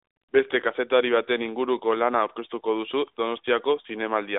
Beste kazetari baten inguruko lana aurkeztuko duzu Donostiako Zinemaldian.